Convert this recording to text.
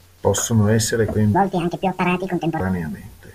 Possono essere coinvolti anche più apparati contemporaneamente.